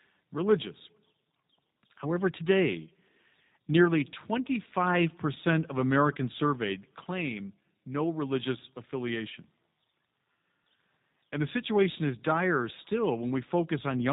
religious. However, today, nearly 25% of Americans surveyed claim no religious affiliation. And the situation is dire still when we focus on young